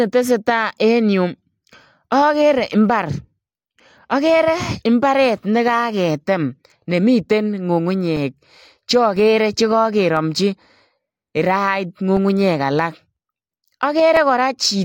netesetai en yuu, akere mbar. Akere mbaret nekaketem nemiten ng'ung'unyek che akere kakekiramchi kirait ng'ung'unyek alak . Akere kora chito